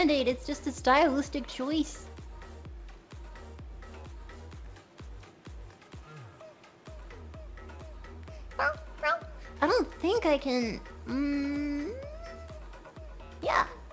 band-aid, it's just a stylistic choice. I don't think I can... Mm.